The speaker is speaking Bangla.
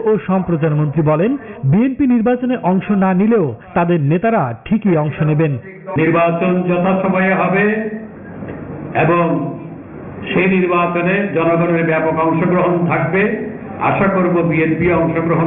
ও সম্প্রচার মন্ত্রী বলেন বিএনপি নির্বাচনে অংশ না নিলেও তাদের নেতারা ঠিকই অংশ নেবেন নির্বাচন যথাসময়ে হবে এবং সেই নির্বাচনে জনগণের ব্যাপক অংশগ্রহণ থাকবে আশা করব বিএনপি অংশগ্রহণ